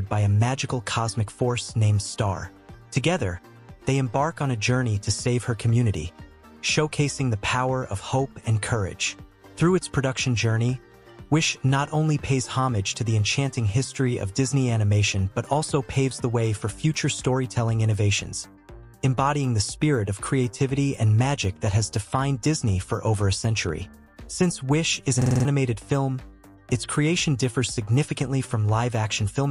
by a magical cosmic force named Star. Together, they embark on a journey to save her community, showcasing the power of hope and courage. Through its production journey, Wish not only pays homage to the enchanting history of Disney animation, but also paves the way for future storytelling innovations, embodying the spirit of creativity and magic that has defined Disney for over a century. Since Wish is an animated film, its creation differs significantly from live-action